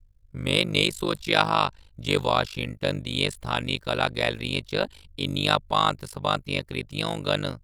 में नेईं सोचेआ हा जे वाशिंगटन दियें स्थानी कला गैलरियें च इन्नियां भांत-सभांतियां कृतियां होङन।